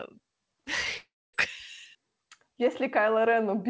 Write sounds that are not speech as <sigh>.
<laughs> Если Кайло Рен уби-